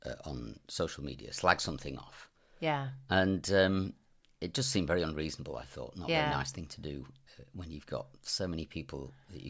uh, on social media slag something off. Yeah. And um, it just seemed very unreasonable. I thought not yeah. a very nice thing to do uh, when you've got so many people that you